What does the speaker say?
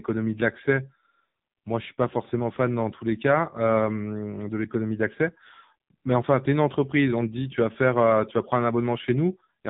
économie de l'accès. Moi, je suis pas forcément fan dans tous les cas euh, de l'économie d'accès. Mais enfin, t'es une entreprise, on te dit, tu vas faire, tu vas prendre un abonnement chez nous, et